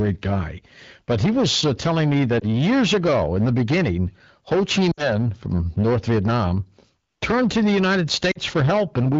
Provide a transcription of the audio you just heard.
great guy. But he was uh, telling me that years ago, in the beginning, Ho Chi Minh from North Vietnam turned to the United States for help and we